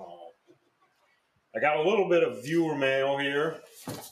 uh, I got a little bit of viewer mail here